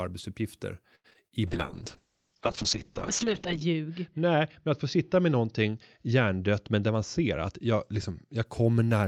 arbetsuppgifter ibland. Att få sitta. Men sluta ljug. Nej, men att få sitta med någonting hjärndött men där man ser att jag, liksom, jag kommer